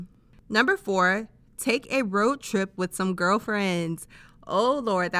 Number four, take a road trip with some girlfriends. Oh Lord, that